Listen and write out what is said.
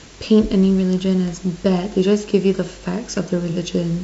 paint any religions that is bad they just give you the facts of the religions